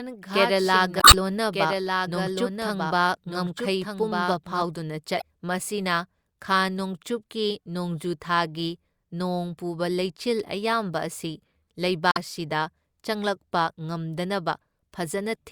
ꯘꯥꯠꯁꯤꯡꯅ ꯀꯦꯔꯥꯂꯥꯒ ꯂꯣꯟꯅꯕ ꯅꯣꯡꯆꯨꯞ ꯊꯪꯕ ꯉꯝꯈꯩ ꯄꯨꯝꯕ ꯐꯥꯎꯗꯨꯅ ꯆꯠꯂꯤ, ꯃꯁꯤꯅ ꯈꯥ ꯅꯣꯡꯆꯨꯞꯀꯤ ꯅꯣꯡꯖꯨꯊꯥꯒꯤ ꯅꯣꯡ ꯄꯨꯕ ꯂꯩꯆꯤꯜ ꯑꯌꯥꯝꯕ ꯑꯁꯤ ꯂꯩꯕꯥꯛ ꯑꯁꯤꯗ ꯆꯪꯂꯛꯄ ꯉꯝꯗꯅꯕ ꯐꯖꯅ